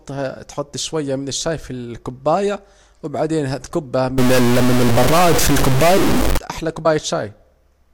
وتحطها وتحط شوية من الشاي في الكوباية وبعدين هتكبها من البراد في الكباية وأحلى كوباية شاي